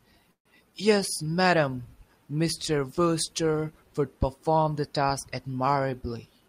Yes, madam, Mr. Wooster would perform the task admirably.